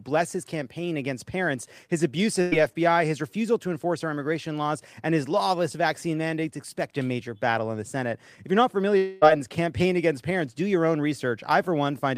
bless his campaign against parents, his abuse of the FBI, his refusal to enforce our immigration laws, and his lawless vaccine mandates, expect a major battle in the Senate. If you're not familiar Biden's campaign against parents, do your own research. I, for one, find